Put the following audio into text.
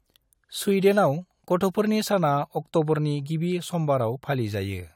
स्वीडेनआव गथफोरनि साना अक्टबरनि गिबि समबाराव फालि जायो।